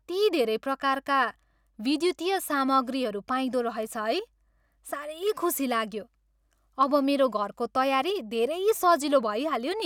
कति धेरै प्रकारका विद्युतीय सामग्रीहरू पाइँदो रहेछ है? साह्रै खुसी लाग्यो। अब मेरो घरको तयारी धेरै सजिलो भइहाल्यो नि।